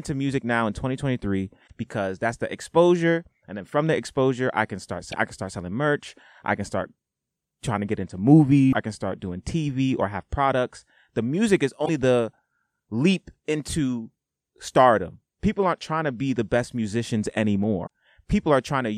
into music now in 2023 because that's the exposure, and then from the exposure, I can start I can start selling merch. I can start trying to get into movies. I can start doing TV or have products. The music is only the leap into stardom. People aren't trying to be the best musicians anymore people are trying to